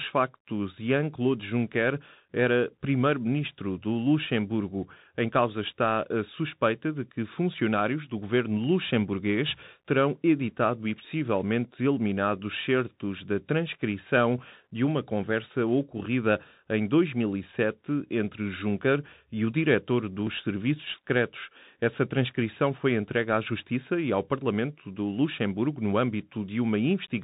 factos, Jean-Claude Juncker era primeiro-ministro do Luxemburgo. Em causa está a suspeita de que funcionários do governo luxemburguês terão editado e possivelmente eliminado certos da transcrição de uma conversa ocorrida em 2007 entre Juncker e o diretor dos serviços secretos. Essa transcrição foi entregue à Justiça e ao Parlamento do Luxemburgo no âmbito de uma